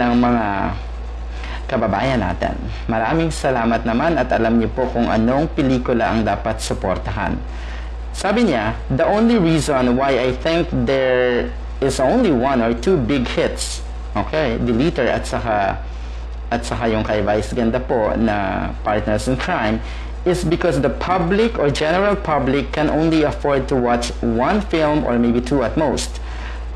ng mga kababayan natin. Maraming salamat naman at alam niyo po kung anong pelikula ang dapat suportahan. Sabi niya, the only reason why I think there is only one or two big hits, okay, Deleter at saka at saka yung kay Vice Ganda po na Partners in Crime is because the public or general public can only afford to watch one film or maybe two at most.